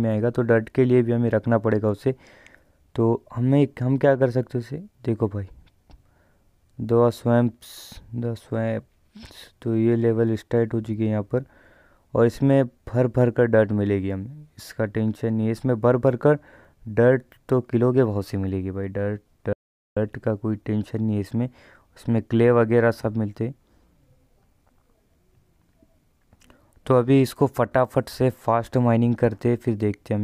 में आएगा तो डर्ट के लिए भी हमें रखना पड़ेगा उसे तो हमें हम क्या कर सकते उसे देखो भाई द स्वैम्प्स द स्वैप तो ये लेवल स्टार्ट हो चुकी है यहाँ पर और इसमें भर भर कर डर्ट मिलेगी हमें इसका टेंशन नहीं है इसमें भर भर कर डर्ट तो किलो के भाव से मिलेगी भाई डर्ट डर्ट का कोई टेंशन नहीं है इसमें इसमें क्ले वगैरह सब मिलते हैं तो अभी इसको फटाफट से फास्ट माइनिंग करते हैं फिर देखते हैं